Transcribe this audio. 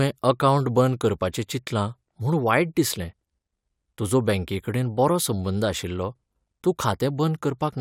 Account बंद करपाचें चिंतलां म्हूण वायट दिसलें. तुजो बँकेकडेन बरो संबंद आशिल्लो, तूं खातें बंद करपाक